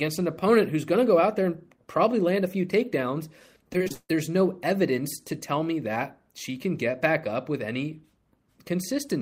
against an opponent who's going to go out there and probably land a few takedowns, there's there's no evidence to tell me that she can get back up with any consistency.